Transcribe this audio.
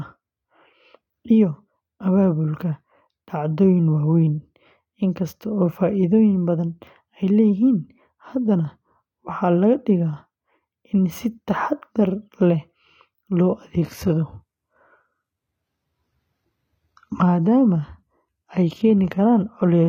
iyo abaabulka dhacdooyin waaweyn. Inkasta oo faa’iidooyin badan ay leeyihiin, haddana waxaa laga digaa in si taxaddar leh loo adeegsado, maadaama ay keeni karaan culeys